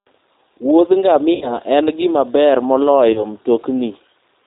wuodh ngamia en gima ber moloyo mtokni.